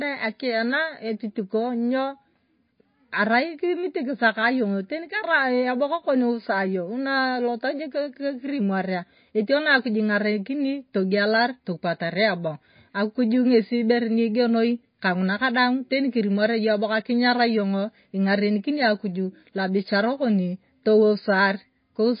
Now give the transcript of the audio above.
c. akianaa epitiko nyio arai mit kisaka yong. teni karai eboka kon iwusai yong una tolot jik kirimoria etieno akuj king'arakini togiela tupuataria ebona. akuju ng'esi ibere ni igenoi ka ng'una kadaang teni kirimoria yong eboka kinyara yong'o ing'arenikini akuju lobichara koni tousar. kiusaan